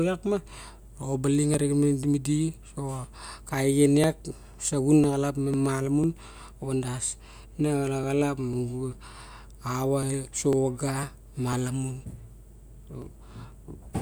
miang obalin arixen midi,